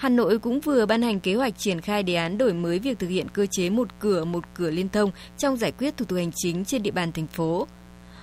Hà Nội cũng vừa ban hành kế hoạch triển khai đề án đổi mới việc thực hiện cơ chế một cửa một cửa liên thông trong giải quyết thủ tục hành chính trên địa bàn thành phố.